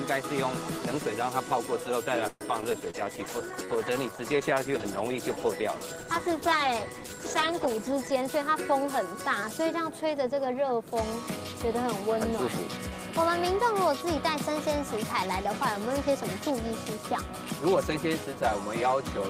该是用冷水让它泡过之后，再来放热水下去，否否则你直接下去很容易就破掉了。它是在。山谷之间，所以它风很大，所以这样吹着这个热风，觉得很温暖。我们民众如果自己带生鲜食材来的话，有没有一些什么注意事项？如果生鲜食材，我们要求